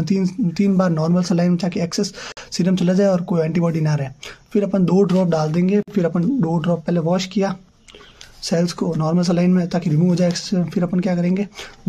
तीन तीन बार normal saline में जाके एक्सेस सीरम चला जाए और कोई एंटीबॉडी ना रहे फिर अपन दो ड्रॉप डाल देंगे फिर अपन दो ड्रॉप पहले वॉश किया सेल्स को नॉर्मल सलाइन में ताकि रिमूव हो जाए एक्सेस फिर अपन क्या करेंगे